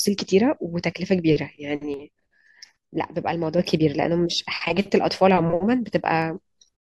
كتيرة وتكلفة كبيرة يعني لا بيبقى الموضوع كبير لأنه مش حاجات الأطفال عموما بتبقى